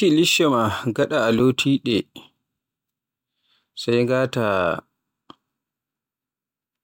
limsho ma gada a lotide sey ngàta